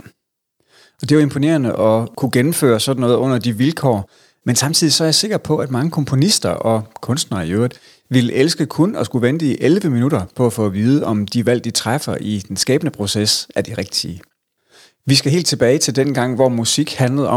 Og det er jo imponerende at kunne gennemføre sådan noget under de vilkår. Men samtidig så er jeg sikker på, at mange komponister og kunstnere i øvrigt ville elske kun at skulle vente i 11 minutter på at få at vide, om de valg, de træffer i den skabende proces, er de rigtige. Vi skal helt tilbage til den gang, hvor musik handlede